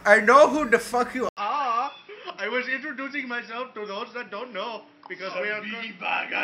I know who the fuck you are. I was introducing myself to those that don't know because Sorry, we